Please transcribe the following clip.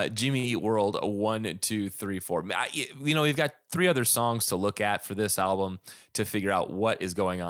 uh, Jimmy Eat World one two three four. I, you know, we've got three other songs to look at for this album to figure out what is going on